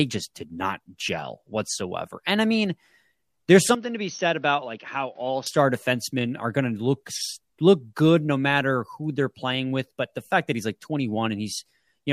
just did not gel whatsoever. And I mean, there's something to be said about like how all-star defensemen are going to look look good no matter who they're playing with, but the fact that he's like 21 and he's you